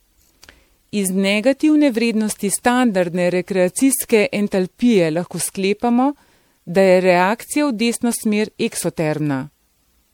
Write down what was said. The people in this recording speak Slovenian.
Iz negativne vrednosti standardne reakcijske entalpije lahko sklepamo, da je reakcija v desno smer eksotermna.